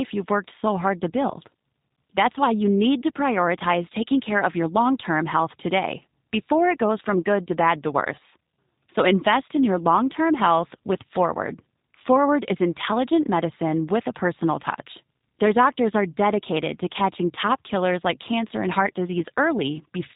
you've worked so hard to build. That's why you need to prioritize taking care of your long term health today, before it goes from good to bad to worse. So invest in your long term health with Forward. Forward is intelligent medicine with a personal touch. Their doctors are dedicated to catching top killers like cancer and heart disease early before